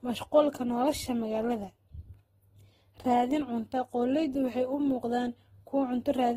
mashgulka noolashada makaladha. Raadhin cunta, qooleyda waxay u muqdaan kuwa cunta